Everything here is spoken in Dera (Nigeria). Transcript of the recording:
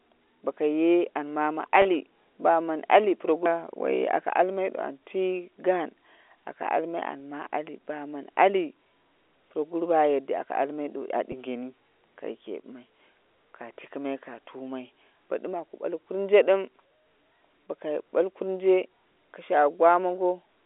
boko ye an mama ali ba man ali aka almai an twi gan aka almai an ma ali purogur ba yadde aka almai dow a dingeni kai kepmai ka tikimai ka tumai. Bo dim a ka bwal kurnje dim bo kai bwal ku'unje ka shaye gwa mongo